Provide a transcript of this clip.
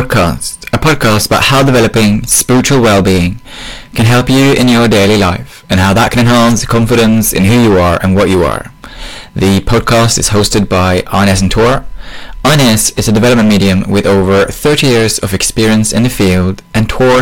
podcast, a podcast about how developing spiritual well being can help you in your daily life and how that can enhance confidence in who you are and what you are. The podcast is hosted by Ines and Tor. Ines is a development medium with over 30 years of experience in the field, and Tor